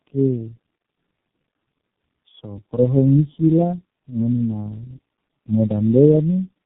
pake so koroho ngisi la ngone na moda madoya ne